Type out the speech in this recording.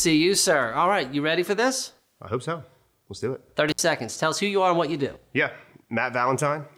see you, sir. All right, you ready for this? I hope so. Let's do it. 30 seconds. Tell us who you are and what you do. Yeah, Matt Valentine,